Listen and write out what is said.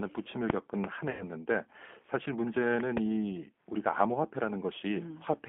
부침을 겪은 한 해였는데 사실 문제는 이 우리가 암호화폐라는 것이 음.